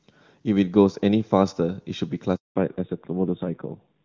if it goes any faster it should be classified as a motorcycle